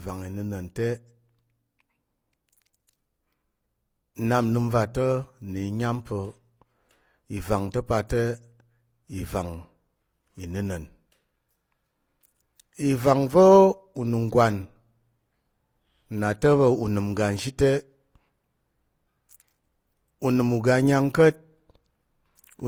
ivang nnəna̱n te nnap nnəm va̱ ta na nyám pa̱ ivang inəna̱n ivang va u newan nata pa̱ unəm uga nzhi te unəm uga nyà ka̱t